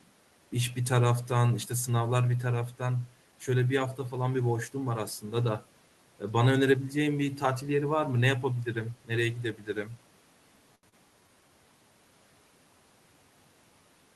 iş bir taraftan, işte sınavlar bir taraftan. Şöyle bir hafta falan bir boşluğum var aslında da. Ee, Bana önerebileceğin bir tatil yeri var mı? Ne yapabilirim? Nereye gidebilirim?